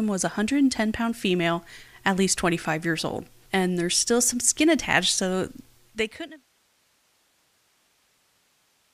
was a 110 pound female, at least 25 years old. And there's still some skin attached, so they couldn't have been out there for like more than a year or two.